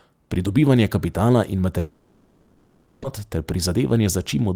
Pridobivanje kapitala in vrednot ter prizadevanje za čim